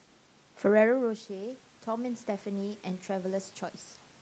Ferrero Rocher Tom and Stephanie and Traveler's Choice